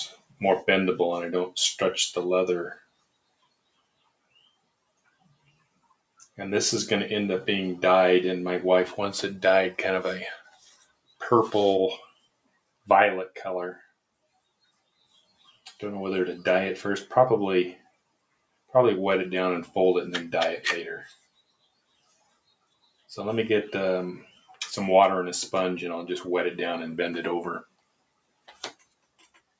more bendable and I don't stretch the leather. And this is going to end up being dyed and my wife wants it dyed kind of a purple violet color. Don't know whether to dye it first. Probably, probably wet it down and fold it and then dye it later. So let me get um, some water and a sponge and I'll just wet it down and bend it over.